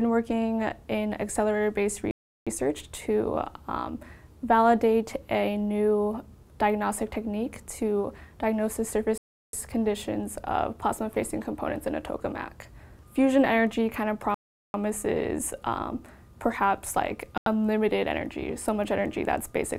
been working in accelerator-based research to um, validate a new diagnostic technique to diagnose the surface conditions of plasma-facing components in a tokamak. Fusion energy kind of promises um, perhaps like unlimited energy, so much energy that's basically